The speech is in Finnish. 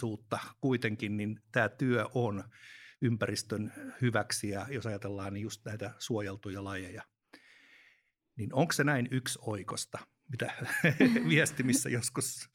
kuitenkin niin tämä työ on ympäristön hyväksi ja jos ajatellaan niin just näitä suojeltuja lajeja? niin onko se näin yksi oikosta, mitä viestimissä joskus